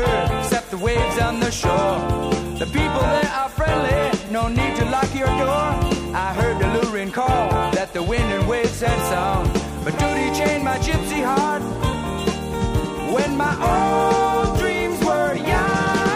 my gypsy heart when my own